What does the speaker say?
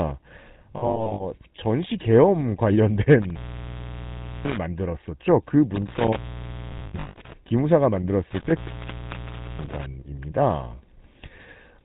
어, 전시 계엄 관련된 만들었었죠. 그 기무사가 만들었을 기무사령관입니다.